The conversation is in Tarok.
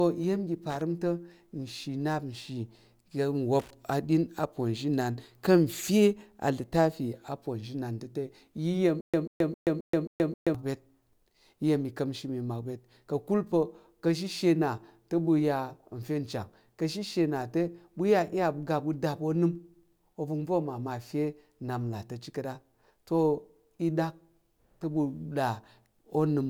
iyang ngga parəm te u shi nnap nshi ka̱ nwop aɗin aponzhinan te fe iyiyin byet iyi iyam uka̱mshi mi i mak byet ka̱kul a ka̱ shishe na te ɓu ya te chang ka̱ shishe na te ɓuya iya iya ɓu ga ɓu dap onəm vəngva̱ oma shi nnap là le chit ka̱t a to i dak te ɓu là onəm